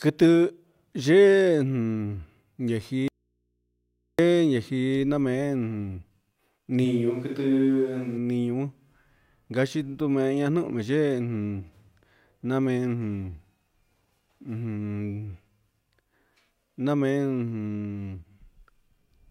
Quiti yee juun yee jii yee ne jii nameen niñu quiti niñu gaxi tunamei nañuhun na mei jun ujun namei